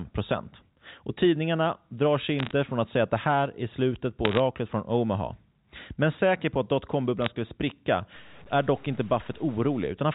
och tidningarna drar sig inte från att säga att det här är slutet på oraklet från Omaha. Men säker på att dotcom-bubblan skulle spricka är dock inte Buffett orolig, utan han